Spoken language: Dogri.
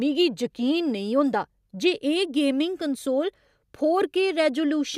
मिगी जकीन नेईं होंदा जे एह् gaming console four K resolution